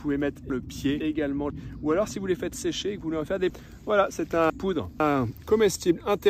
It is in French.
pouvez mettre également le pied, ou alors si vous les faites sécher que vous voulez en faire des poudres. Voilà, c'est un comestible